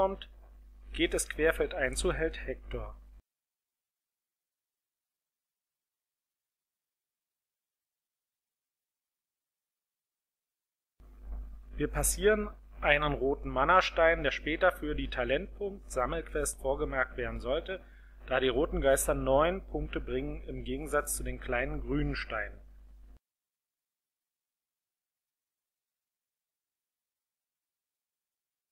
geht es querfeldein zu Held Hector. Wir passieren einen roten Mannerstein, der später für die Talentpunkt-Sammelquest vorgemerkt werden sollte, da die roten Geister 9 Punkte bringen im Gegensatz zu den kleinen grünen Steinen.